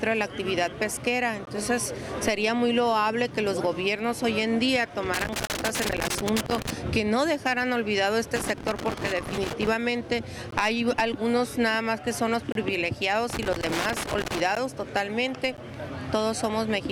de la actividad pesquera. Entonces sería muy loable que los gobiernos hoy en día tomaran cartas en el asunto, que no dejaran olvidado este sector, porque definitivamente hay algunos nada más que son los privilegiados y los demás olvidados totalmente. Todos somos